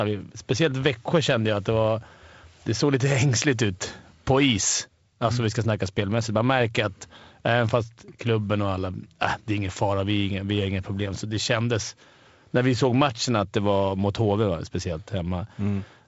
Speciellt Växjö kände jag att det var... Det såg lite ängsligt ut på is. Alltså vi ska snacka spelmässigt. Man märker att även fast klubben och alla... Äh, det är ingen fara. Vi, är inga, vi har inga problem. Så det kändes, när vi såg matchen, att det var mot HV var speciellt hemma. Mm.